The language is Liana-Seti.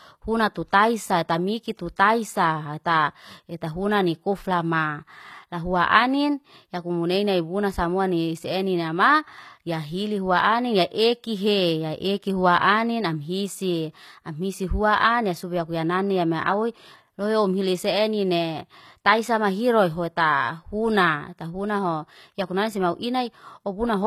funa tu taisa tamikit tu taisa hataa. Heta huna kuflamaa, rafua anin, yakumuneina ebuna samua ne ese eninama, ya hili hua ane ya ekihe. Ya eki hua anin amhisi. Amhisi fua anes subya kuya nane, ya me auwe loyo amhili se eninee. Taisa mahiro heota, funa ta funa ho, yakunaise semau inai obuna